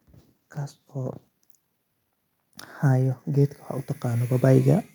kaas oo hayo geed o uyagano paipaika,